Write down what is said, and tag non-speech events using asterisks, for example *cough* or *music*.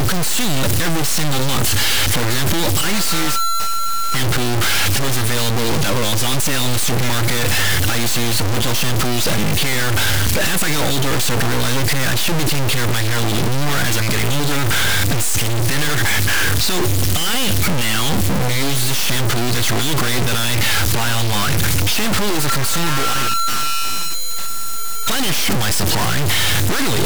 consume every single month. For example, I used to use any kind of shampoo that was available that was on sale in the supermarket I used to use the hotel shampoos. I didn't care. But as I got older, I started to realize, okay, I should be taking care of my hair a little bit more as I'm getting older, as it's *laughs* getting thinner. So I now use this shampoo that's really great that I buy online. Shampoo is a consumable item. I need to replenish my supply regularly